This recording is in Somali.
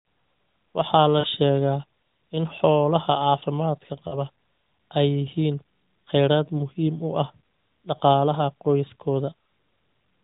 Waxaa la sheegaa in xoolaha caafimaadka qaba ay yihiin kheyraad muhiim u ah dhaqaalaha qoyskooda.